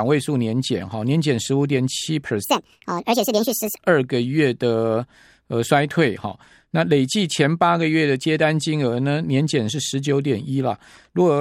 位数年减，哈，年减十五点七 percent，哦，而且是连续十二个月的呃衰退，哈。那累计前八个月的接单金额呢？年减是十九点一了。如果